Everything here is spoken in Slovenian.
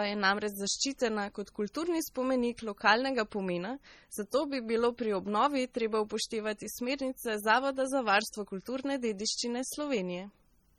je namreč zaščitena kot kulturni spomenik lokalnega pomena, zato bi bilo pri obnovi treba upoštevati smernice Zavoda za varstvo kulturne dediščine Slovenije.